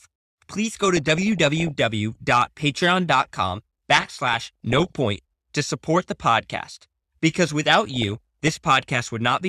Please go to www.patreon.com backslash no point to support the podcast because without you, this podcast would not be